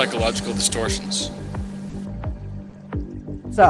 psychological distortions. So,